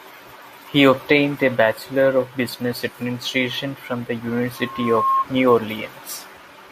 He obtained a Bachelor of Business Administration from the University of New Orleans.